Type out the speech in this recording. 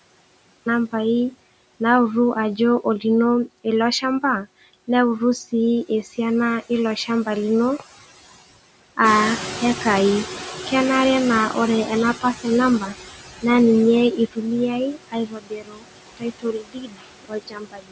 number nambai nautu ajo lino ilo ilshamba, neutu sii esiana eilo ilshamba lino aa eaki. Kenare naa ore ana parcel number naa ninye eitumiyai aitobiru taito diid olchamba